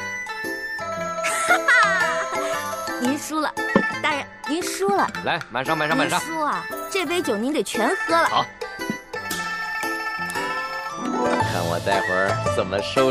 哈，您输了，大人您输了。来，满上满上满上。输啊！这杯酒您得全喝了。好，看我待会儿怎么收